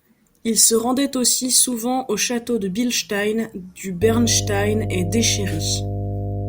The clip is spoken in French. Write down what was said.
Il se rendait aussi souvent au Château de Bilstein, du Bernstein et d'Échéry.